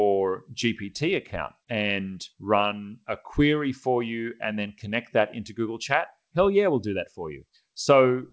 your GPT account and run a query for you and then connect that into Google Chat? Hell yeah, we'll do that for you. So,